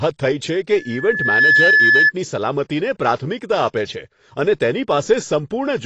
રાહત થઈ છે કે ઇવેન્ટ મેનેજર ઇવેન્ટની સલામતીને પ્રાથમિકતા આપે છે અને તેની પાસે સંપૂર્ણ